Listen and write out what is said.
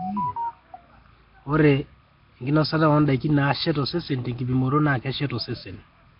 ore enkinosata o ndaikin naashet osesen tenkipimoto naa keshet osesen